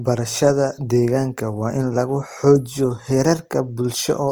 Waxbarashada deegaanka waa in lagu xoojiyo heerarka bulsho oo